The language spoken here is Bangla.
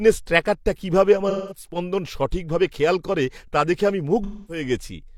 ট্র্যাকারটা কীভাবে আমার হৃদস্পন্দন সঠিকভাবে খেয়াল করে তা দেখে আমি মুগ্ধ গেছি।